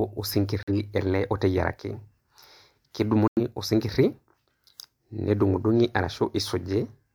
osinkirri ele oteyieraki, kedung'uni osinkirri nedung'udung'i ashu eisuji,